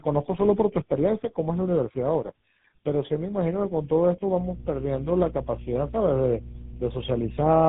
conozco solo por tu experiencia cómo es la universidad ahora, pero sí me imagino que con todo esto vamos perdiendo la capacidad, ¿sabes? De, de socializar,